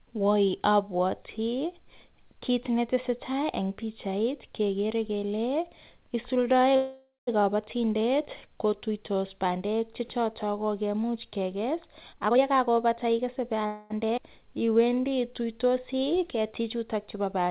Woi abwatikit netesetai en bichait kegere Kole isuldoi kabatindet ko tuiyos bandek Che choton kokemich kekes ayekakobata kekes bandek iwendii iyuitosi ketik chuton chebo